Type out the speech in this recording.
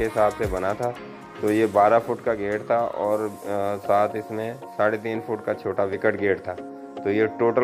हिसाब से बना था तो ये बारह फुट का गेट था और साथ इसमें साढ़े तीन फुट का छोटा विकट गेट था तो ये टोटल